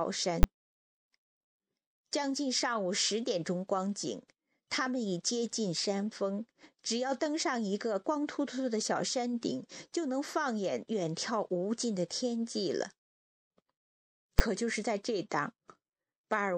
山。将近上午十点钟光景，他们已接近山峰，只要登上一个光秃秃的小山顶，就能放眼远眺无尽的天际了。可就是在这当，巴尔